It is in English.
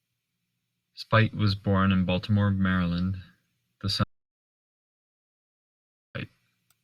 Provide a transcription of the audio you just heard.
Speight was born in Baltimore, Maryland, the son Speight.